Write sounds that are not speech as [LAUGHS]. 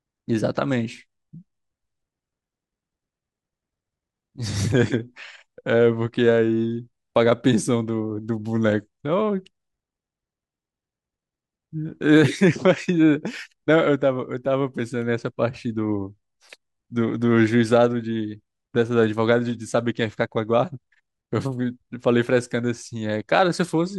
exatamente. [LAUGHS] É, porque aí pagar a pensão do, do boneco. Não, [LAUGHS] mas, eh, não, eu tava, eu tava pensando nessa parte do do, do juizado de, dessa da advogada de, de saber quem ia ficar com a guarda. [LAUGHS] Eu fui- falei frescando assim, é, cara, se eu fosse,